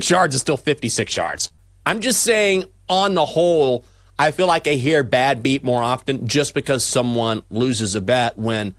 yards is still 56 yards. I'm just saying, on the whole, I feel like I hear bad beat more often just because someone loses a bet when